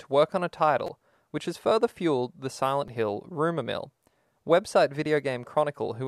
to work on a title, which has further fueled the Silent Hill rumour mill. Website Video Game Chronicle, who